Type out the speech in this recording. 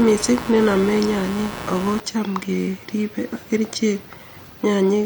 misiing' nenome nyanyiik ago cham keripen kerichek nyanyiik asikopiit